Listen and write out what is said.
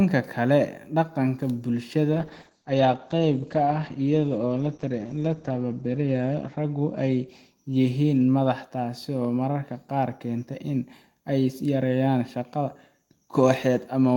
Dhanka kale, dhaqanka bulshada ayaa qayb ka ah, iyadoo lagu tarbiyadeeyo ragga in ay yihiin madax, taasoo mararka qaar keenta in ay yareeyaan shaqada kooxeed ama